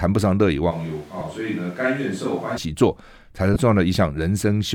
谈不上乐以忘忧啊。所以呢，甘愿受欢喜做才是重要的一项人生修